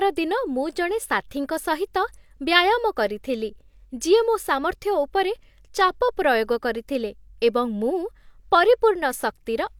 ମୁଁ ଜଣେ ସାଥୀଙ୍କ ସହିତ ବ୍ୟାୟାମ କରିଥିଲି, ଯିଏ ମୋ ସାମର୍ଥ୍ୟ ଉପରେ ଚାପ ପ୍ରୟୋଗ କରିଥିଲେ, ଏବଂ ମୁଁ ପରିପୂର୍ଣ୍ଣ ଶକ୍ତିର